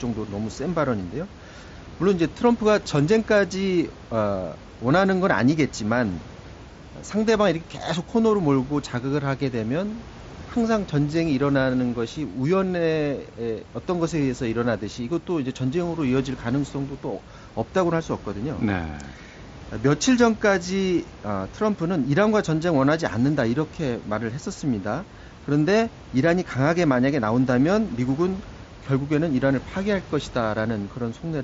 정도로 너무 센 발언인데요. 물론 이제 트럼프가 전쟁까지 어, 원하는 건 아니겠지만 상대방이 이렇게 계속 코너로 몰고 자극을 하게 되면 항상 전쟁이 일어나는 것이 우연의 어떤 것에 의해서 일어나듯이 이것도 이제 전쟁으로 이어질 가능성도 또 없다고는 할수 없거든요. 네. 며칠 전까지 아, 트럼프는 이란과 전쟁 원하지 않는다 이렇게 말을 했었습니다. 그런데 이란이 강하게 만약에 나온다면 미국은 결국에는 이란을 파괴할 것이다라는 그런 속내를